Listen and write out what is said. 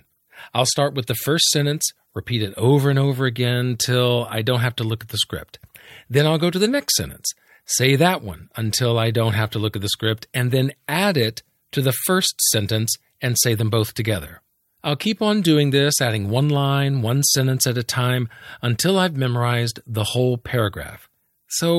I'll start with the first sentence, repeat it over and over again till I don't have to look at the script. Then I'll go to the next sentence, say that one until I don't have to look at the script, and then add it to the first sentence and say them both together. I'll keep on doing this, adding one line, one sentence at a time, until I've memorized the whole paragraph. So,